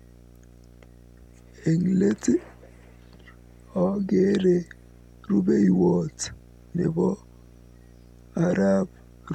Nerubei ko rubeiwot nebo arap